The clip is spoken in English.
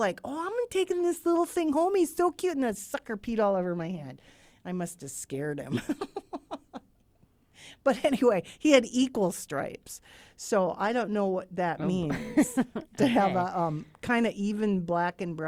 like, oh, I'm taking this little thing home. He's so cute. And the sucker peed all over my hand. I must have scared him. but anyway, he had equal stripes. So I don't know what that oh. means to have a um, kind of even black and